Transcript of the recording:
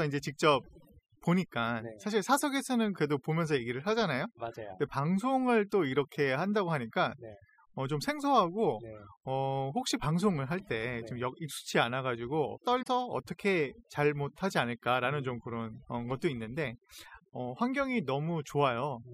이제 직접 보니까 네. 사실 사석에서는 그래도 보면서 얘기를 하잖아요. 맞아요. 방송을 또 이렇게 한다고 하니까 어, 좀 생소하고 네. 어, 혹시 방송을 할 때좀 네. 익숙치 않아 가지고 떨면서 어떻게 잘못하지 않을까라는 음. 좀 그런 어, 것도 있는데 어, 환경이 너무 좋아요. 음.